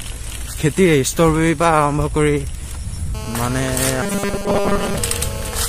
খেতিৰ ষ্ট্ৰবেৰীৰ পৰা আৰম্ভ কৰি মানে আপোনালোকৰ